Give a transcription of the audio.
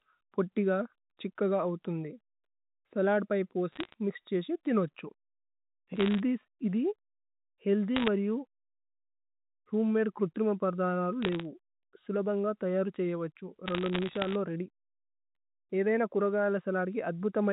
പോതി ഗ ഛിക്കഗ ഔതുന്ദി। സലദ് പയേ പോസി മിക്സ് ഛേസു തിനു അഛു। ഹേല്ദിസ് ഇതി, ഹേല്ദി മരിയു। രുമേദ് ക്രുത്രിമപര്ദല ലു ലേയു। സുലബന്ഗ തയര് ഛേസു। രോന്ദു നിമിശ അല്ലോ രേഅദ്യ്। ഏധഏന കുരഗല സലദി അദ്ബുതമയന